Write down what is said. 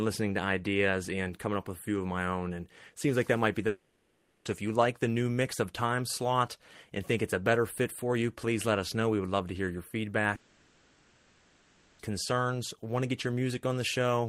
listening to ideas and coming up with a few of my own, and seems like that might be the So if you like the new mix of time slot and think it's a better fit for you, please let us know. We would love to hear your feedback. concerns, want to get your music on the show,